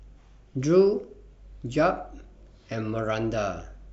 Drew Jep and Maranda